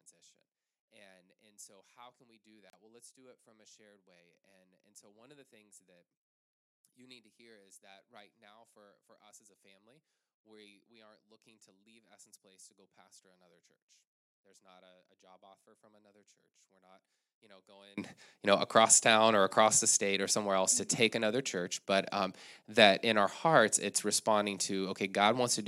transition. And and so how can we do that? Well, let's do it from a shared way. And and so one of the things that you need to hear is that right now for for us as a family, we we aren't looking to leave Essence Place to go pastor another church there's not a, a, job offer from another church. We're not, you know, going, you know, across town or across the state or somewhere else to mm-hmm. take another church, but um, that in our hearts, it's responding to, okay, God wants to